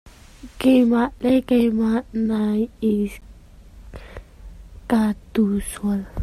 Keimah le keimah nam in kaa tu sual.